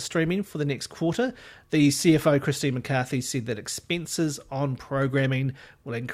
streaming for the next quarter. The CFO Christine McCarthy said that expenses on programming will